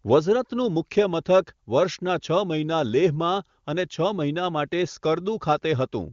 વઝરતનું મુખ્ય મથક વર્ષના છ મહિના લેહમાં અને છ મહિના માટે સ્કર્દુ ખાતે હતું.